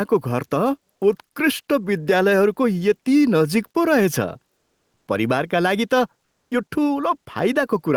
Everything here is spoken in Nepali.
घर त उत्कृष्ट विद्यालयहरूको यति नजिक पो रहेछ। परिवारका लागि त यो ठुलो फाइदाको कुरा